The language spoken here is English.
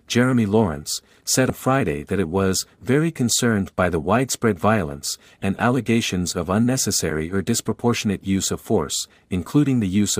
Jeremy Laurence, said Friday that it was very concerned by the widespread violence and allegations of unnecessary or disproportionate use of force, including the use